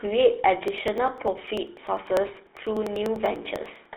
create additional profit sources through new ventures